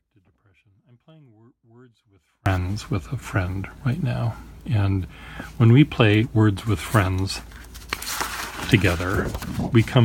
Friends with a friend right now. And when we play Words with Friends together, we come